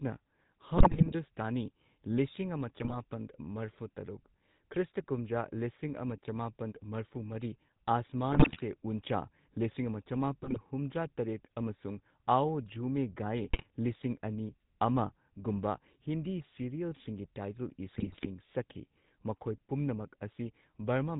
ꯍꯝ ꯍꯤꯟꯗꯨꯁꯇꯥꯅꯤ ꯂꯤꯁꯤꯡ ꯑꯃ ꯆꯃꯥꯄꯟ ꯃꯔꯐꯨ ꯇꯔꯨꯛ, ꯈ꯭ꯔꯤꯁꯇ ꯀꯨꯝꯖꯥ ꯂꯤꯁꯤꯡ ꯑꯃ ꯆꯃꯥꯄꯟ ꯃ꯭ꯔꯐꯨ ꯃꯔꯤ, ꯑꯥꯁꯃꯥꯟ ꯁꯦ ꯎꯟꯆꯥ ꯂꯤꯁꯤꯡ ꯑꯃ ꯆꯃꯥꯄꯟ ꯍꯨꯝꯗ꯭ꯔꯥ ꯇꯔꯦꯠ ꯑꯃꯁꯨꯡ ꯑꯥꯎ ꯓꯨꯃꯦ ꯒꯥꯌꯦ ꯂꯤꯁꯤꯡ ꯑꯅꯤ ꯑꯃ ꯒꯨꯝꯕ ꯍꯤꯟꯗꯤ ꯁꯤꯔꯤꯌꯦꯜꯁꯤꯡꯒꯤ ꯇꯥꯏꯇꯜ ꯏꯁꯩꯁꯤꯡ ꯁꯛꯈꯤ꯫ ꯃꯈꯣꯏ ꯄꯨꯝꯅꯃꯛ ꯑꯁꯤ ꯕꯔꯃꯥ